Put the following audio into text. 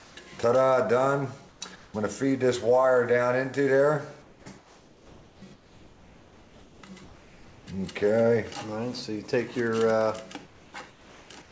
Ta-da. Done. I'm going to feed this wire down into there. Okay. All right, so you take your uh